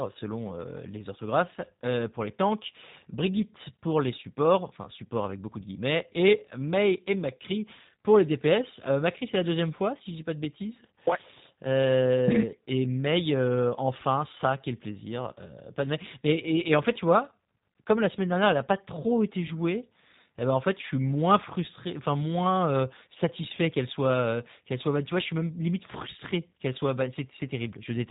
selon euh, les orthographes, euh, pour les tanks. Brigitte pour les supports, enfin support avec beaucoup de guillemets. Et May et Macri pour les DPS. Macri, c'est la deuxième fois, si je dis pas de bêtises. Ouais. Et May, enfin, ça, quel plaisir. pas de May. Mais, et, et en fait, tu vois, comme la semaine dernière, elle n'a pas trop été jouée. Eh ben, en fait je suis moins frustré enfin moins euh, satisfait qu'elle soit euh, qu'elle soit Bah, tu vois je suis même limite frustré qu'elle soit Bah, c'est terrible je déteste